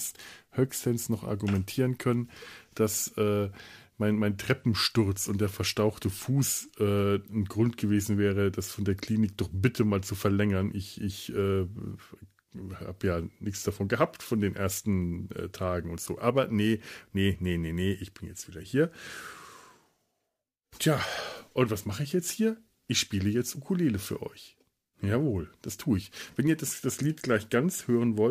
höchstens noch argumentieren können, dass äh, mein, mein Treppensturz und der verstauchte Fuß äh, ein Grund gewesen wäre, das von der Klinik doch bitte mal zu verlängern. Ich, ich äh, habe ja nichts davon gehabt von den ersten äh, Tagen und so. Aber nee, nee, nee, nee, nee, ich bin jetzt wieder hier. Tja, und was mache ich jetzt hier? Ich spiele jetzt Ukulele für euch. Jawohl, das tue ich. Wenn ihr das, das Lied gleich ganz hören wollt,